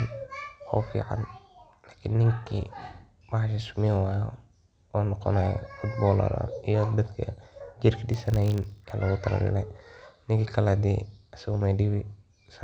oo fiican laakiin ninkii bahasha sameyn wayo oo noqonayo footbaler iyo dadka jirka disanaiin aya logu taragale ninkii kale dee asaga uu baay diwi